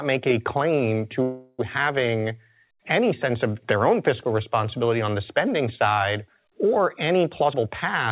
make a claim to having any sense of their own fiscal responsibility on the spending side or any plausible path,